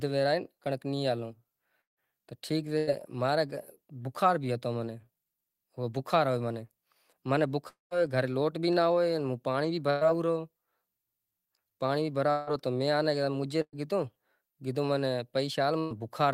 بیزے سال میں بھی پیپر